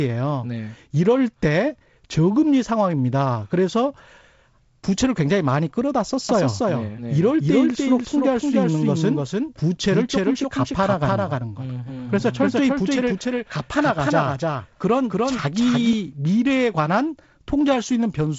사실이에요. 네. 이럴 때 저금리 상황입니다. 그래서 부채를 굉장히 많이 끌어다 썼어요. 네. 이럴 때일수록 통제할 수 있는 것은 부채를 조금씩 갚아나가는 것. 음흠. 그래서 철저히 부채를 갚아나가자. 그런 자기 미래에 관한 통제할 수 있는 변수에